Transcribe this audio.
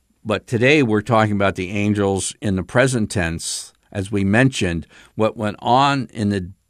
But today we're talking about the angels in the present tense. As we mentioned, what went on in the